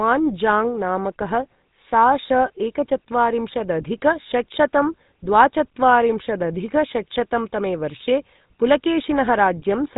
ष़्वान् ज़ाङ्ग् नामकः सा.श. एकचत्वारिंशदधिक षट्शतं द्वाचत्वारिंशदधिक षट्शतं तमे वर्षे पुलकेशिनः राज्यं